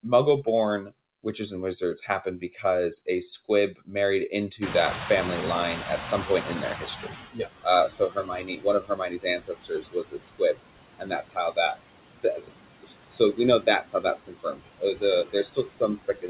Muggle born witches and wizards happen because a squib married into that family line at some point in their history. Yeah. Uh, so Hermione, one of Hermione's ancestors was a squib, and that's how that. The, so we know that's how that's confirmed. Uh, the there's still some speculation